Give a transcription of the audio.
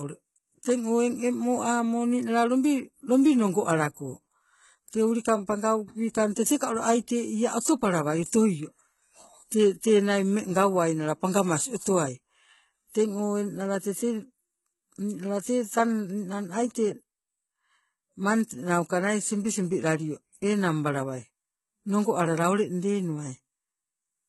ule, teng o eng eng moamo ninala lombi, lombi nongo alako tee ulikang pangau wikang teteka ule aite ia otopalawai otoio tee tee ummeng gauwainala pangamas otowai. Teng o eng nala tete ninala tee tang aite month nauka nai simbi simbi laio enang balawai, nongo alala uleng lenuai.